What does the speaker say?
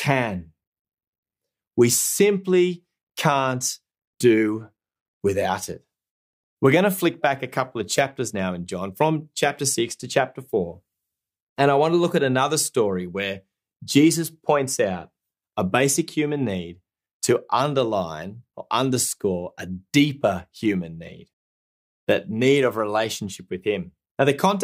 can. We simply can't do without it. We're going to flick back a couple of chapters now in John, from chapter 6 to chapter 4. And I want to look at another story where Jesus points out a basic human need to underline or underscore a deeper human need, that need of relationship with Him. Now, the context